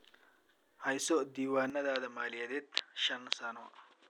Hayso diiwaannada maaliyadeed shan sano.